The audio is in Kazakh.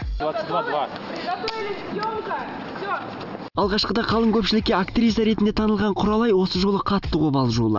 22 алғашқыда қалың көпшілікке актриса ретінде танылған құралай осы жолы қатты қобалжулы